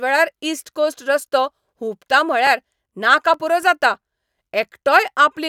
east coast रस्तो हुंपता म्हळ्यार नाका पुरो जाता, एकटोय आपली